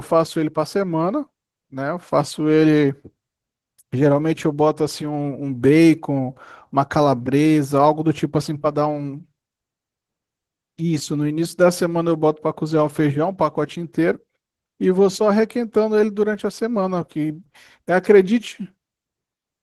faço ele para semana, né? Eu faço ele, geralmente eu boto assim um, um bacon, uma calabresa, algo do tipo assim para dar um isso, no início da semana eu boto para cozinhar o feijão, um pacote inteiro, e vou só requentando ele durante a semana, que acredite